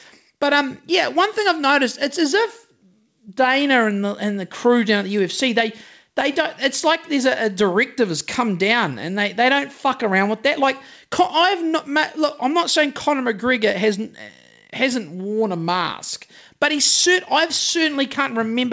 but um, yeah, one thing I've noticed it's as if Dana and the and the crew down at the UFC they they don't. It's like there's a, a directive has come down and they they don't fuck around with that. Like I've not look. I'm not saying Conor McGregor hasn't hasn't worn a mask, but he's cert- I've certainly can't remember